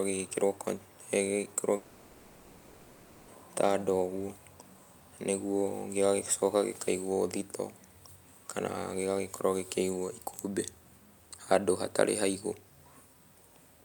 ta ndoo ũguo, nĩguo gĩgagĩcoka gĩkaigwo thitoo, kana gĩgagĩkorwo gĩkĩigwo ikũmbĩ, handũ hatarĩ haigũ.